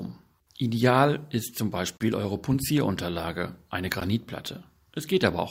krumm. Ideal ist zum Beispiel eure Punzierunterlage, eine Granitplatte. Es geht aber auch